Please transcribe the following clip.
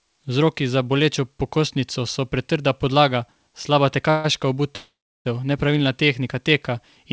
Vzroki za bolečo pokostnico so pretrda podlaga, slaba tekaška obutev, nepravilna tehnika teka